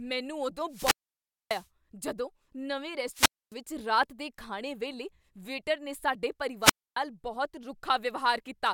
ਮੈਨੂੰ ਉਦੋਂ ਜਦੋਂ ਨਵੇਂ ਰੈਸਟੋਰੈਂਟ ਵਿੱਚ ਰਾਤ ਦੇ ਖਾਣੇ ਵੇਲੇ ਵੇਟਰ ਨੇ ਸਾਡੇ ਪਰਿਵਾਰ ਨਾਲ ਬਹੁਤ ਰੁੱਖਾ ਵਿਵਹਾਰ ਕੀਤਾ ।